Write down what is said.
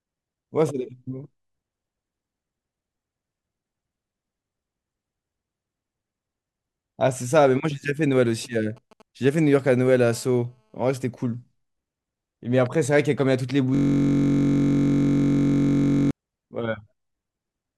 Ouais, ça dépend. Ah, c'est ça, mais moi j'ai déjà fait Noël aussi. euh. J'ai déjà fait New York à Noël à Soho. En vrai, c'était cool. Mais après, c'est vrai qu'il y a comme il y a toutes les boutiques, Ouais.